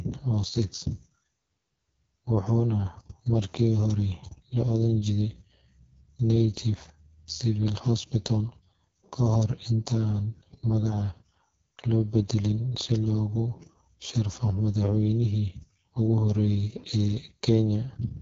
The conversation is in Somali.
o six wuxuuna markii hore la odhan jiray Native Civil Hospital, ka hor inta aan magaca loo beddelin si loogu sharfo madaxweynihii ugu horreeyay ee Kenya,